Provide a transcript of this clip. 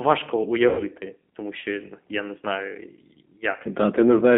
важко уявити, тому що я не знаю, як це. Та, ти не знаєш,